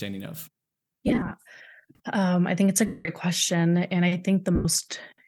of? Yeah, um, I think it's a great question. And I think the most